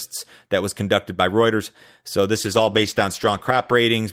that was conducted by Reuters. So this is all based on strong crop ratings,